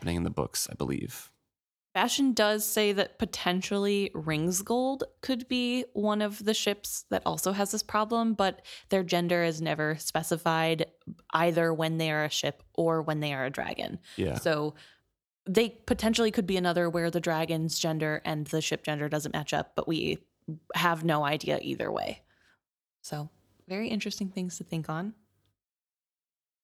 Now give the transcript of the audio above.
in the books, I believe. Bastion does say that potentially Ringsgold could be one of the ships that also has this problem, but their gender is never specified either when they are a ship or when they are a dragon. Yeah. So they potentially could be another where the dragon's gender and the ship gender doesn't match up, but we have no idea either way. So, very interesting things to think on.